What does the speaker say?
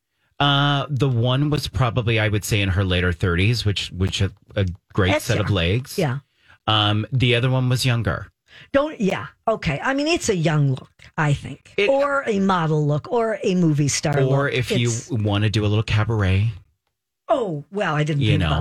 Uh, the one was probably I would say in her later thirties, which which a, a great That's set young. of legs. Yeah. Um, the other one was younger. Don't yeah okay. I mean, it's a young look, I think, it, or a model look, or a movie star. Or look. if it's, you want to do a little cabaret Oh, well, I didn't you think know. about